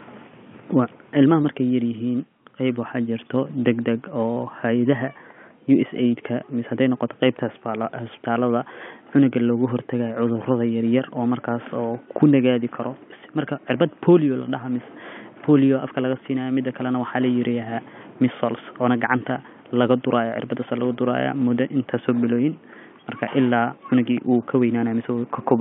Wa Cilma markay yaryihiin qayb waxaa jarto degdeg oo hay'adaha. USAid ka, misey hadi noqoto qeybta isbitaladha ah cunnugga lagu hortagay cudurada yaryar oo markaas oo ku nagaadi karo. Marka cirbat cs]POLIO la dhahay, mise POLIO afka laga siinaa midaka lana waxaa la yiraahay measals, oo na gacanta laga duraya cirbata laga duraya muddo intaasoo bilowin, marka illaa unuggii uu ka weynaanaay ka